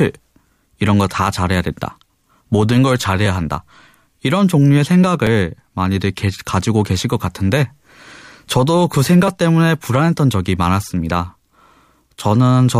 이런 거 다 잘해야 된다. 모든 걸 잘해야 한다. 이런 종류의 생각을 많이들 게, 가지고 계실 것 같은데, 저도 그 생각 때문에 불안했던 적이 많았습니다. 저는 저